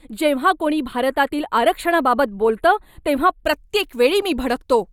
जेव्हा कोणी भारतातील आरक्षणाबाबत बोलतं तेव्हा प्रत्येक वेळी मी भडकतो.